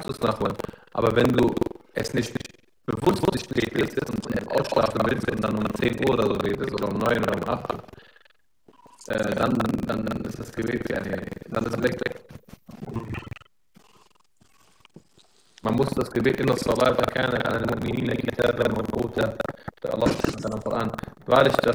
du es nachholen. Aber wenn du es nicht bewusst nicht betest und äh, ausschlafen willst und dann um 10 Uhr oder so betest oder um 9 oder um 8, äh, dann, dann ist das Gebet, nee, dann ist weg. Man muss das Gebet in das Salat erkennen, an den Mu'minina Kitabe, Mawquta, Allah im Koran, Wahrlich, das